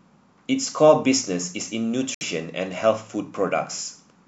its core business is in nutrition and health food products